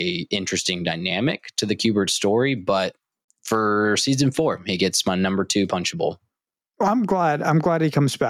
a interesting dynamic to the Cubert story. But for season four, he gets my number two punchable. I'm glad. I'm glad he comes back